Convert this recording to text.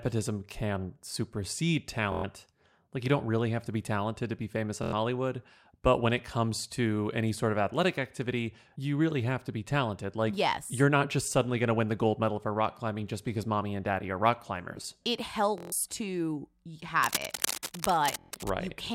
nepotism can supersede talent. Like, you don't really have to be talented to be famous in Hollywood, but when it comes to any sort of athletic activity, you really have to be talented. Like, yes. you're not just suddenly going to win the gold medal for rock climbing just because mommy and daddy are rock climbers. It helps to have it, but right. you